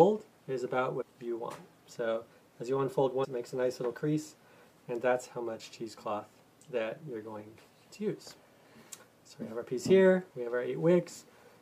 is about what you want. So as you unfold one it makes a nice little crease, and that's how much cheesecloth that you're going to use. So we have our piece here, we have our eight wicks,